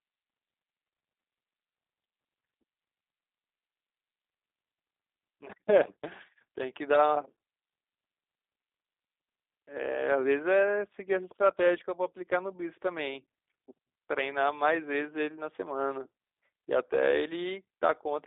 Tem que dar É, às vezes é seguir essa estratégia que eu vou aplicar no Bis também. Treinar mais vezes ele na semana. E até ele dar conta